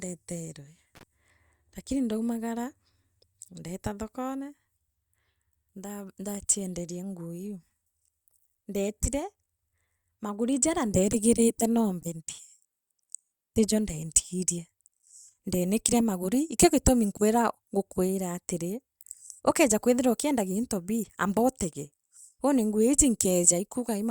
ndeeterwe, lakini ndaumagara, ndeeta thokone, nda ndachiendena nguu iu, ndeetire, maguri jaria ndeerigirite noombendie, tijo ndeendirie. ndeenikire maguri ikio gitumi nkwira ngukwira atiri ukeeja kwithira ukiendagia into bii amba otege woone nguu iiji nkeeja ikuuga ii